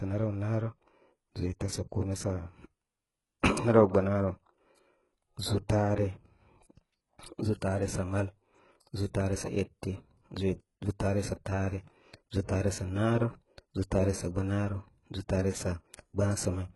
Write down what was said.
sa nara w narək ʒùù ete sa kome sa naraw gbanarə, ʒùùt taare. Zùù taare sa mal, ʒùu̍ taare sa ete, ʒúu̍ taare sa tare, ʒùù taare naarək ʒùù taar sa gbanarə ʒùù taare sa gba samay,